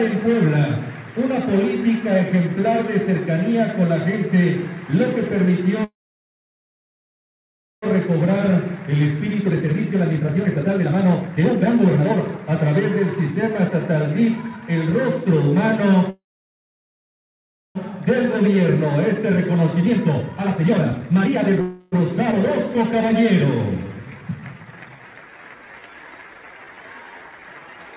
en Puebla una política ejemplar de cercanía con la gente, lo que permitió recobrar el espíritu de servicio en la administración estatal de la mano de un gran gobernador a través del sistema estatal DIF, el rostro humano del gobierno. Este reconocimiento a la señora María del Rosario Orozco Caballero.